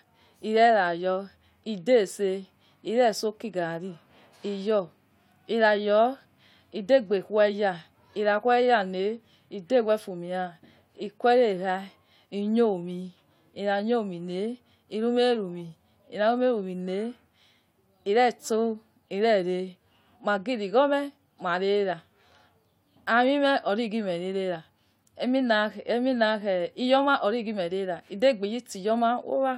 irera yo iude ese re soak gari iyo ra. Ikhayo idegbe khueya ikha khueya le idegbe ghue fuemaya iyom ikha khiomi le iruma aniruemie ikha rumairu nie le ireso irere magi lagwo meeh mare ra aimimie ora gheme ra ra idegbe yi isi yoma iya rue.